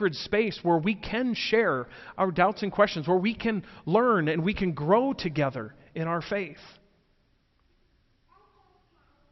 space where we can share our doubts and questions, where we can learn and we can grow together in our faith.